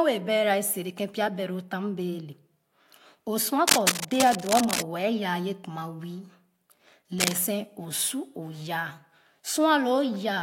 wɛɛ beera ye sere ken pya obeloo tam wɛɛ le o sua kɔ dee a doo ama mɛ wɛɛ yaa ye kuma wii lɛɛh sen o su o yaa sor alo oyaa